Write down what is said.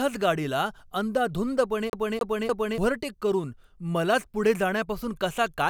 गाडीला अंदाधुंदपणे ओव्हरटेक करून मलाच पुढे जाण्यापासून कसा काय